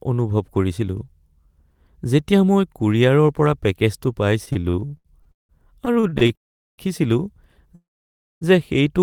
অনুভৱ কৰিছিলো যেতিয়া মই কুৰিয়াৰৰ পৰা পেকেজটো পাইছিলো আৰু দেখিছিলো যে সেইটো